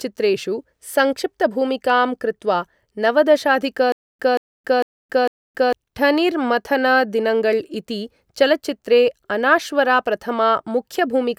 चलच्चित्रेषु संक्षिप्तभूमिकां कृत्वा नवदशाधिक 'ठनीर मथन दिनङ्गल' इति चलच्चित्रे अनाश्वरा प्रथमा मुख्यभूमिकाम्